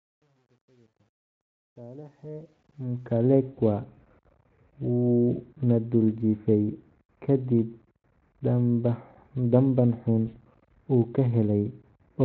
Fahamka sawirka, Salehe Mkalekwa wuu na dul jiifay kadib dhanbaanxun uu ka helay